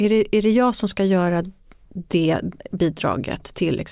Är det, är det jag som ska göra det bidraget till